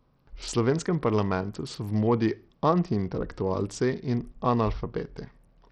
V slovenskem parlamentu so v modi antiintelektualci in analfabeti.